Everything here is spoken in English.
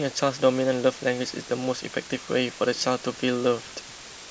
a child's dominant love language is the most effective way for the child to feel loved